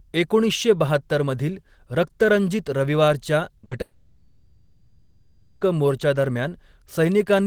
एकोणीसशे बाहत्तर मधील 'रक्तरंजित रविवार'च्या मोर्चादरम्यान सैनिकांनी